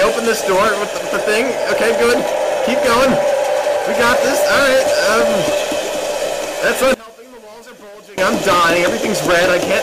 open this door with the, with the thing. Okay, good. Keep going. We got this. Alright, um... That's not helping. The walls are bulging. I'm dying. Everything's red. I can't